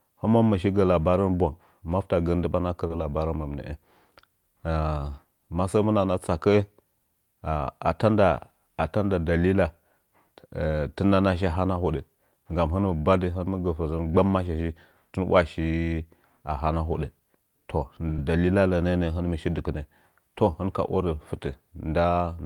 htməm mɨshi gə labaran bwang malta gə'ə ndɨɓan akɨrə labaramən nə'ə ma səə mɨna na tsakə'ə ana atanda atanda dalila tɨn nana shi ahanə ahodə nggam hɨnɨni badi mɨ gə fəzən mgbamamasha shi tan washi ahanə a hodə toh nda dalila lənə nə'ə hɨnɨm shi dɨkɨnə toh hɨnka ərə fɨtə nda